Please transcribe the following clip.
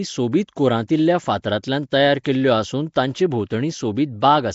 सोबीत कोरांतिल्ल्या फातरांतल्यान तयार केल्ल्यो आसून तांचे भोंवतणी सोबीत बाग